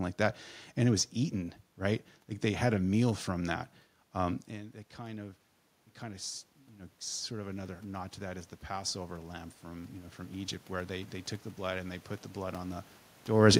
like that, and it was eaten right. Like they had a meal from that, um, and it kind of it kind of you know sort of another nod to that is the Passover lamb from you know from Egypt where they they took the blood and they put the blood on the doors